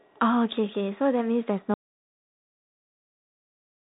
oh okay okay so that means there's no